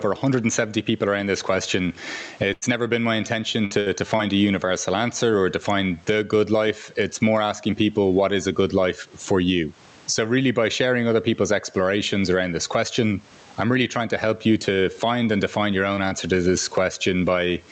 170 people around this question. It's never been my intention to, to find a universal answer or define the good life. It's more asking people what is a good life for you. So, really, by sharing other people's explorations around this question, I'm really trying to help you to find and define your own answer to this question by